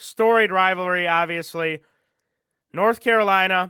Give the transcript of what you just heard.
storied rivalry, obviously. North Carolina